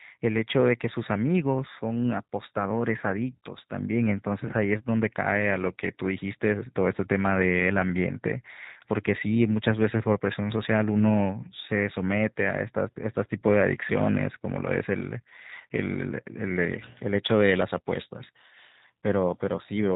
el hecho de que sus amigos son apostadores adictos también. Entonces ahí es donde cae a lo que tú dijiste, es todo este tema del ambiente. Porque sí, muchas veces por presión social uno se somete a estas, estas tipos de adicciones, como lo es el, el, el, eh, el hecho de las apuestas. Pero, pero sí, bro,